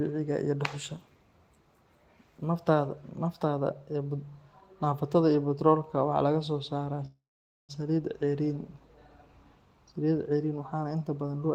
dabiiciga ah iyo dhuxusha. Naaftada iyo batroolka waxaa laga soosaaraa saliidda ceeriin waxaana inta badan loo